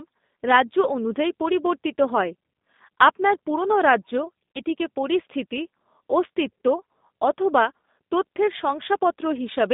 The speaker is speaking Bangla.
রাজ্য অনুযায়ী পরিবর্তিত হয়; আপনার পুরোনো রাজ্য এটিকে পরিস্থিতি, অস্তিত্ব অথবা তথ্যের শংসাপত্র হিসাবে